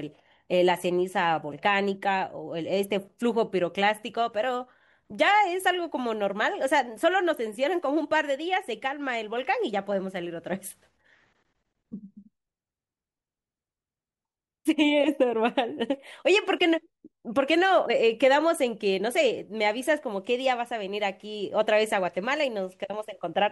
el, eh, la ceniza volcánica o el- este flujo piroclástico, pero ya es algo como normal, o sea, solo nos encierran como un par de días, se calma el volcán y ya podemos salir otra vez. Sí, es normal. Oye, ¿por qué no, por qué no eh, eh, quedamos en que, no sé, me avisas como qué día vas a venir aquí otra vez a Guatemala y nos quedamos a encontrarte,